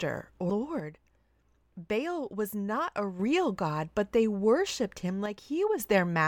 or lord. Baal was not a real god, but they worshipped him like he was their